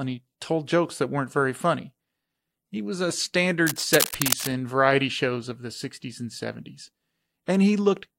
And he told jokes that weren't very funny. He was a standard set piece in variety shows of the 60s and 70s and he looked